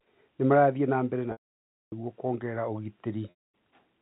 Nĩ marathiĩ nambere na nĩguo kũongerera ũgitĩri itũra